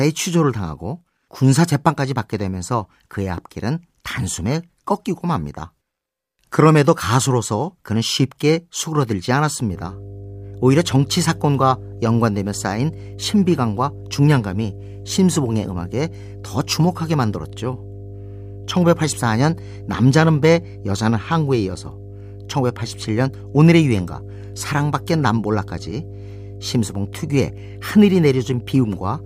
취조를 당하고 군사 재판까지 받게 되면서 그의 앞길은 단숨에 꺾이고 맙니다. 그럼에도 가수로서 그는 쉽게 수그러들지 않았습니다. 오히려 정치 사건과 연관되며 쌓인 신비감과 중량감이 심수봉의 음악에 더 주목하게 만들었죠. 1984년 남자는 배, 여자는 항구에 이어서 1987년 오늘의 유행가 사랑밖엔 남 몰라까지 심수봉 특유의 하늘이 내려준 비움과